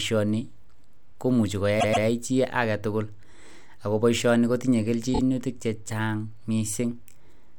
baishoni komuche koyai chi agetugul akobaishani kotinye kelchin chechang mising